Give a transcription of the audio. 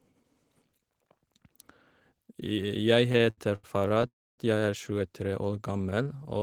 Jeg heter Farad, jeg er tjuetre år gammel og